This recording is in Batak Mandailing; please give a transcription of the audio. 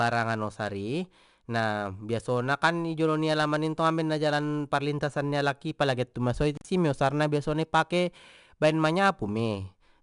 sembarangan osar i na biasona kan i jolo ni alaman i antong amben na jalan parlintasan ni alak i pala get tu masojid isi mei osarnai biasona i pake baen manyapu mei